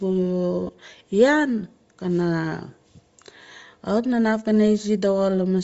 gu yaan kana kawit na naf kana izi doxo